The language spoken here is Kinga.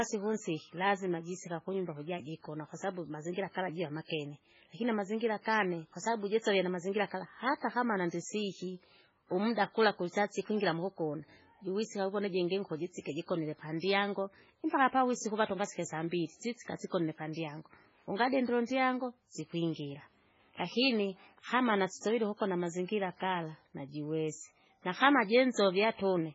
kungasiko unsiki lazima jisika kunyumba kujajikona kwasabu mazingira kala jia makene. Lakini amazingira gane, kwasbu jisovye namazingira kara hata hata kama nandisiki, umuda kula kwisasi ikwingira mugona, jiwisika uku nijingi nkujisike jikonile pandyango, mpaka pavusiku vatungesike sambili, sisika sigone pandyango, ungadindila undyango sikwingira, lakini kama nasisovile ugona amazingira gala najiwese, nakama jinsovya atune,